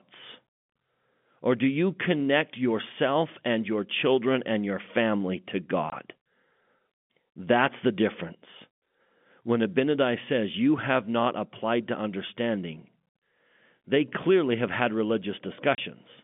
or do you connect yourself and your children and your family to God? That's the difference. When Abinadi says, You have not applied to understanding, they clearly have had religious discussions,